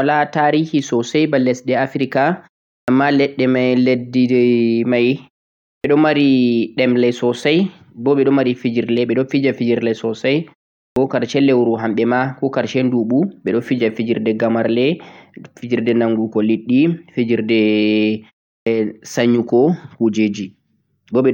wala tarihi sosai ba lesɗe Africa amma leddi mai ɗo mari ɗemle sosai bo ɓe ɗo mari fijirle, ɓe ɗo fija fijirle sosai, bo karshe leuru kamɓe ma, ko karshe ndubu ɓeɗo fija fijirle gamarle, fijirle nangugo liɗɗi, fijirde eh sayugo kujeji, bo ɓeɗo